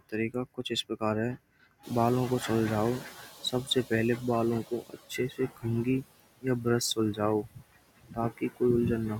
तरीका कुछ इस प्रकार है। बालों को सुलझाओ, सबसे पहले बालों को अच्छे से खांगी या ब्रश से सुलझाओ। ताकि कोई उलझन न